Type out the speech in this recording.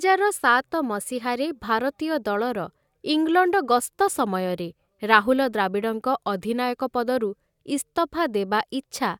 ସାତ ମସିହାରେ ଭାରତୀୟ ଦଳର ଇଂଲଣ୍ଡ ଗସ୍ତ ସମୟରେ ରାହୁଲ ଦ୍ରାବିଡ଼ଙ୍କ ଅଧିନାୟକ ପଦରୁ ଇସ୍ତଫା ଦେବା ଇଚ୍ଛା